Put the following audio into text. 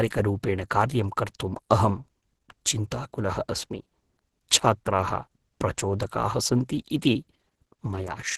कार्यं कर्तुम् अहं चिन्ताकुलः अस्मि। छात्राः प्रचोदकाः सन्ति इति मया